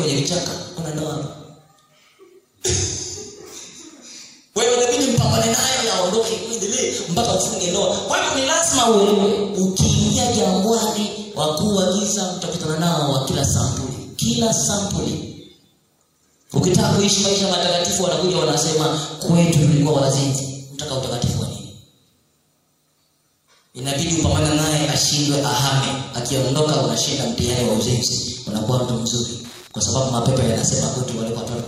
kwenye vichaka kuna ndoa wewe unabidi mpambane naye na ondoke uendelee mpaka ufunge ndoa kwa hiyo ni lazima uelewe ukiingia jangwani wakuu wa giza utakutana nao wa kila sampuli kila sampuli ukitaka kuishi maisha matakatifu wanakuja wanasema kwetu tulikuwa wazinzi utaka utakatifu wani inabidi upambana naye ashindwe ahame akiondoka unashinda mtihani wa ujenzi unakuwa mtu mzuri kwa sababu mapepo yanasema kwetu wale watu walikuwa